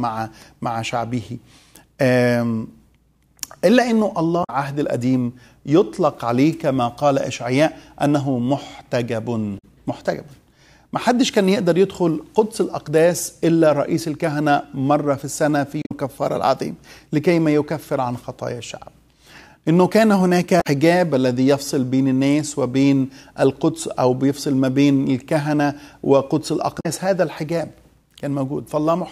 مع مع شعبه إلا أنه الله العهد القديم يطلق عليه كما قال إشعياء أنه محتجب محتجب ما حدش كان يقدر يدخل قدس الأقداس إلا رئيس الكهنة مرة في السنة في الكفارة العظيم لكي ما يكفر عن خطايا الشعب انه كان هناك الحجاب الذي يفصل بين الناس وبين القدس او بيفصل ما بين الكهنه وقدس الاقداس هذا الحجاب كان موجود فالله